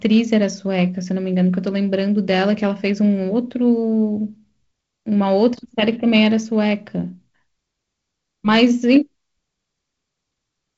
atriz era sueca, se eu não me engano, que eu tô lembrando dela, que ela fez um outro, uma outra série que também era sueca. Mas e-